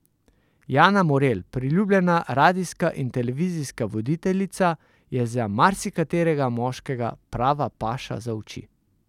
Jana Morelj, priljubljena radijska in televizijska voditeljica, je za marsikaterega moškega prava paša za oči.